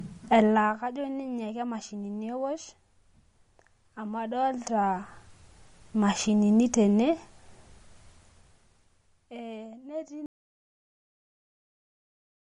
laa kajo ninye kemashinini ewosh , amu adolta imashinini tene netiii naa netii